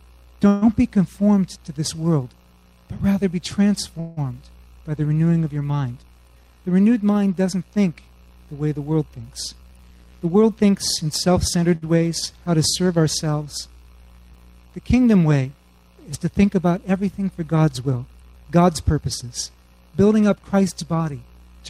Don't be conformed to this world, but rather be transformed by the renewing of your mind. The renewed mind doesn't think the way the world thinks. The world thinks in self centered ways, how to serve ourselves. The kingdom way is to think about everything for God's will, God's purposes, building up Christ's body to